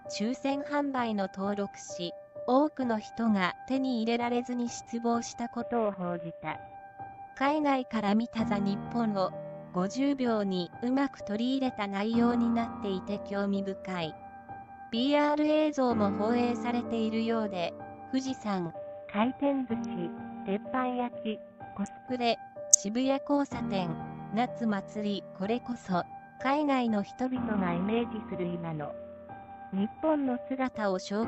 抽選販売の登録し、多くの人が手に入れられずに失望したことを報じた。海外から見たザ日本を50秒にうまく取り入れた内容になっていて興味深い。PR 映像も放映されているようで、富士山、回転寿司、鉄板焼き、コスプレ、渋谷交差点、夏祭り、これこそ、海外の人々がイメージする今の、日本の姿を紹